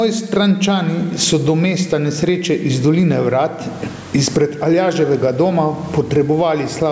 Mojstrančani so do mesta nesreče iz doline Vrat, izpred Aljaževega doma, potrebovali